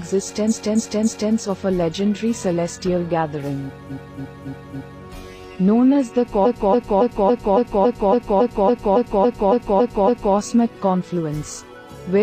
existence of a legendary celestial gathering. Known as the Cosmic Confluence, where